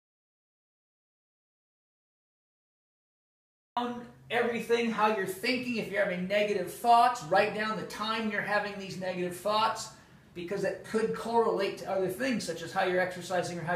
down everything, how you're thinking. If you're having negative thoughts, write down the time you're having these negative thoughts because that could correlate to other things, such as how you're exercising or how